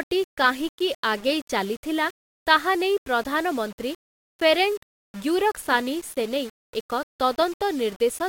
କାହିଁକି ଆଗେଇ ଚାଲିଥିଲା ତାହା ନେଇ ପ୍ରଧାନମନ୍ତ୍ରୀ ଫେରେନ୍‌କ୍ ଗ୍ୟୁରକ୍‌ସାନି ସେନେଇ ଏକ ତଦନ୍ତ ନିର୍ଦ୍ଦେଶ